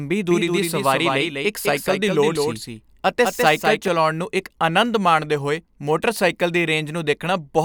ਲੰਬੀ ਦੂਰੀ ਦੀ ਸਵਾਰੀ ਲਈ ਇੱਕ ਸਾਈਕਲ ਦੀ ਲੋੜ ਸੀ ਅਤੇ ਸਾਈਕਲ ਚਲਾਉਣ ਨੂੰ ਇੱਕ ਅਨੰਦ ਮਾਣਦੇ ਹੋਏ ਮੋਟਰ ਸਾਇਕਲ ਦੀ ਰੇਂਜ ਨੂੰ ਦੇਖਣਾ